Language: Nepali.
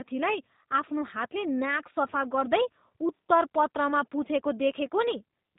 विद्यार्थीलाई आफ्नो हातले नाक सफा गर्दै उत्तरपत्रमा पुछेको देखेको नि।